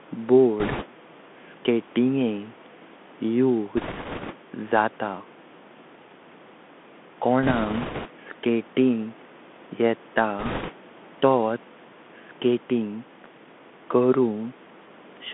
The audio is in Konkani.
स्केटिंगेक उस जता। कोणाक स्केटिंग येता तेथ स्केटिंग करून